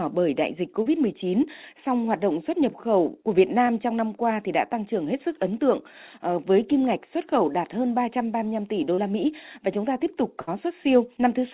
bởi đại dịch COVID-19, song hoạt động xuất nhập khẩu của Việt Nam trong năm qua thì đã tăng trưởng hết sức ấn tượng ờ, với kim ngạch xuất khẩu đạt hơn 335 tỷ đô la Mỹ và chúng ta tiếp tục có xuất siêu năm thứ